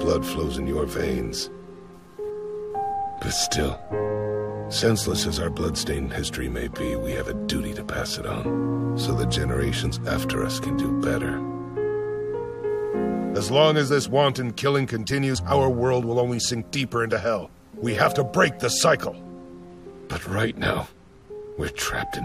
blood flows in your veins. But still, senseless as our bloodstained history may be, we have a duty to pass it on, so the generations after us can do better. As long as this wanton killing continues, our world will only sink deeper into hell. We have to break the cycle. But right now, we're trapped in